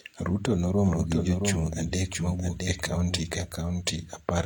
Ruto noromo gi jochung� adek ma wuok e kaonti ka kaonti apar